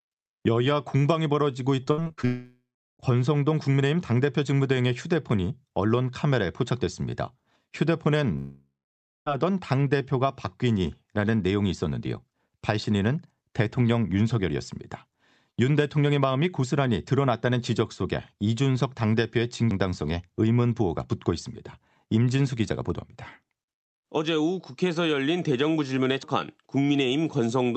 여야 공방이 벌어지고 있던 그 권성동 국민의힘 당대표 직무대행의 휴대폰이 언론 카메라에 포착됐습니다. 휴대폰엔 하던 당대표가 바뀌니라는 내용이 있었는데요. 발신인은 대통령 윤석열이었습니다. 윤 대통령의 마음이 고스란히 드러났다는 지적 속에 이준석 당대표의 징계 정당성에 의문 부호가 붙고 있습니다. 임진수 기자가 보도합니다. 어제 오후 국회에서 열린 대정부 질문에 참석한 국민의힘 권성동